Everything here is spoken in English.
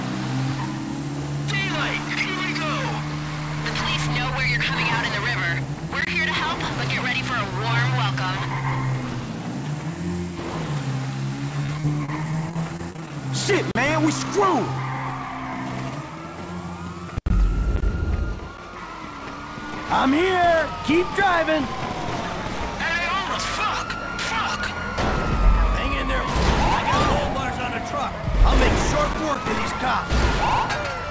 through! I'm here! Keep driving!